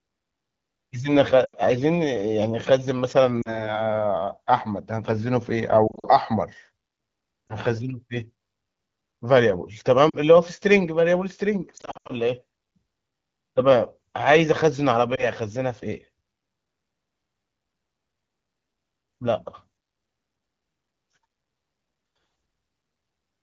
عايزين نخ... عايزين يعني نخزن مثلا آه، احمد هنخزنه في ايه او احمر هنخزنه في ايه فاريبل تمام اللي هو في سترينج فاريبل سترينج صح ولا ايه تمام عايز اخزن عربية اخزنها في ايه لا